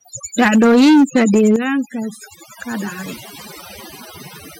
dhacdooyinka deegaankaas ka dhacaya